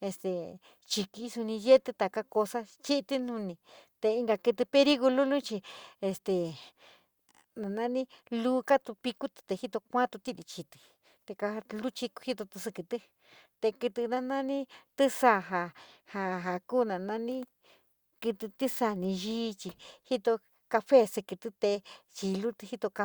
tísaa ja, ja, jakuu na nani kítí tísaa ni yii, jito café síkítí te chiluliti jito cal